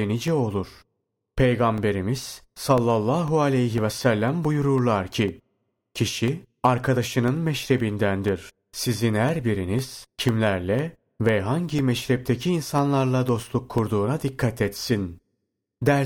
nice olur. Peygamberimiz sallallahu aleyhi ve sellem buyururlar ki, kişi arkadaşının meşrebindendir. Sizin her biriniz kimlerle ve hangi meşrepteki insanlarla dostluk kurduğuna dikkat etsin.